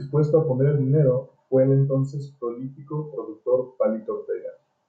dispuesto a poner el dinero, fue el entonces prolífico productor Palito Ortega.